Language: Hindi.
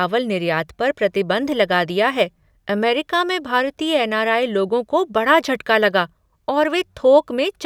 चावल निर्यात पर प्रतिबंध लगा दिया है, अमेरिका में भारतीय एन.आर.आई. लोगों को बड़ा झटका लगा और वे थोक में